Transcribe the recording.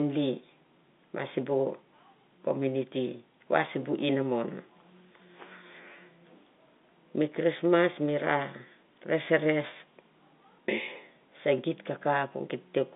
famli ma sim bu komuniti. va sim bu inamon. Mi krismas mi ra reseres se geit kakauk geitte te